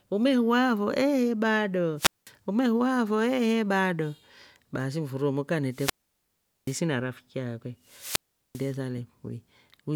umeuwaa fo ehe bado. umeuwaa fo ehe bado, basi mfuru umu kanetrekwa na rafiki akwe le uwi